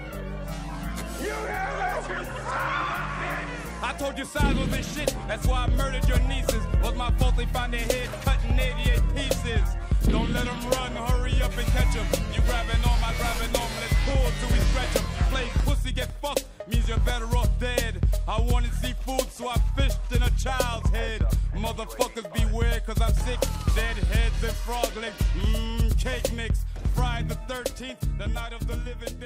I told you size and shit, that's why I murdered your nieces. Was my fault they found their head cutting 88 pieces. Don't let them run, hurry up and catch them. You grabbing on, my grabbing on, let's pull till we stretch them. Play pussy, get fucked, means you're better off dead. I wanted seafood, so I fished in a child's head. Motherfuckers beware, cause I'm sick. Dead heads and frog legs. Mmm, cake mix. Friday the 13th, the night of the living